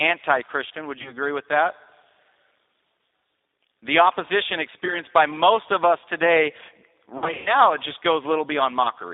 anti Christian, would agree with that? The opposition experienced by most of us today, right now, it just goes a little beyond mockery.